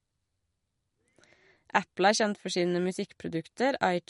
Apple er kjent for sine musikkprodukter